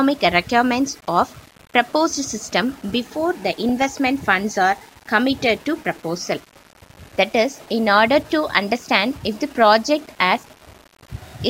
requirements of proposed system before the investment funds are committed to proposal. That is, in order to understand if the project has